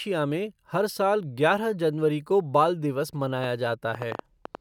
में हर साल ग्यारह जनवरी को बाल दिवस मनाया जाता है।